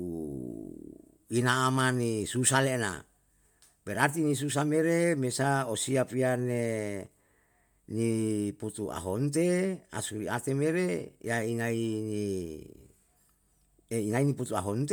ina ama ne susah le'e na. Berarti ne susah me re mesa osiap yane ni putu ahonte asuri ate me re, yai ina ni, einai putu ahonte